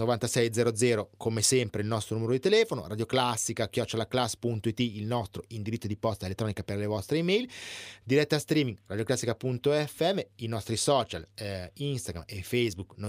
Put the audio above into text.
9600 come sempre il nostro numero di telefono, radioclassica chiocciolaclass.it il nostro indirizzo di posta elettronica per le vostre email, diretta streaming radioclassica.fm, i nostri social eh, Instagram e Facebook, noi